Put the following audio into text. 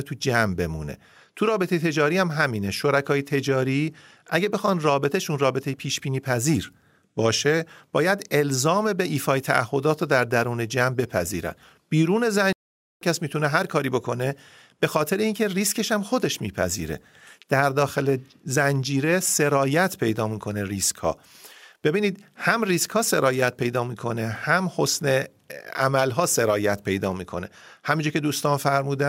تو جمع بمونه تو رابطه تجاری هم همینه شرکای تجاری اگه بخوان رابطهشون رابطه پیش بینی پذیر باشه باید الزام به ایفای تعهدات رو در درون جمع بپذیرن بیرون زنجیره کس میتونه هر کاری بکنه به خاطر اینکه ریسکش هم خودش میپذیره در داخل زنجیره سرایت پیدا میکنه ریسک ها ببینید هم ریسک ها سرایت پیدا میکنه هم حسن عمل ها سرایت پیدا میکنه همینجور که دوستان فرمودن